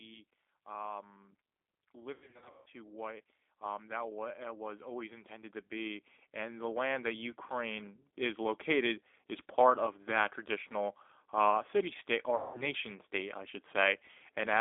be um, living up to what um, that w- uh, was always intended to be. And the land that Ukraine is located is part of that traditional uh, city state or nation state, I should say. And as